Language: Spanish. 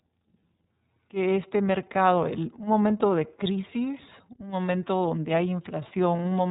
que este mercado, el, un momento de crisis, un momento donde hay inflación, un